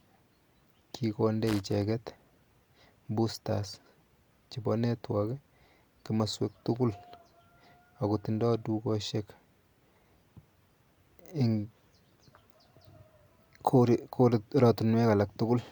kikonde icheget busters chebo network komoswek tugul akotindoi dukoshek eng oratunwek alak tugul